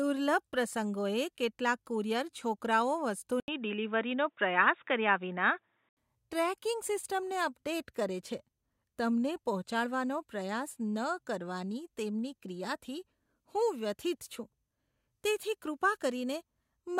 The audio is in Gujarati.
દુર્લભ પ્રસંગોએ, કેટલાક કુરિયર છોકરાઓ વસ્તુની ડિલિવરીનો પ્રયાસ કર્યા વિના ટ્રેકિંગ સિસ્ટમને અપડેટ કરે છે. તમને પહોંચાડવાનો પ્રયાસ ન કરવાની તેમની ક્રિયાથી હું વ્યથિત છું, તેથી કૃપા કરીને